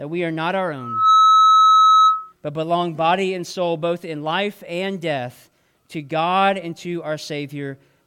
That we are not our own, but belong body and soul, both in life and death, to God and to our Savior,